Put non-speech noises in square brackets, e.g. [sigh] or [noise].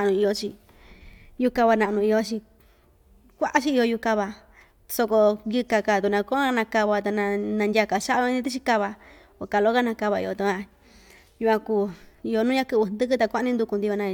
naꞌnu iyo‑chi yuꞌu kava naꞌnu iyo‑chi kuaꞌa‑chi iyo yuꞌu kava soko yɨka kaa tuu naa koyon nakava ta nandyaka chaꞌa‑yo tichi kava oo kaꞌa loko kanakava‑yo [unintelligible] yukuan kuu iyo nuu ñaa kɨꞌvɨ ndɨkɨ ta kuaꞌa‑ndi nduku‑ndi van nañi‑chi